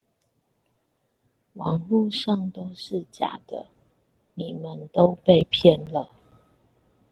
網路上都是假的，你們都被騙了